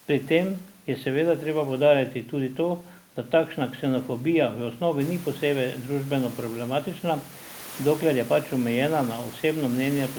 Pri tem je seveda treba poudariti tudi to, da takšna ksenofobija v osnovi ni posebej družbeno problematična, dokler je pač omejena na osebno mnenje